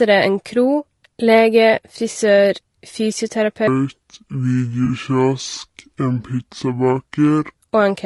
en kro, lege, frisør, fysioterapeut, videokiosk, en pizzabaker og en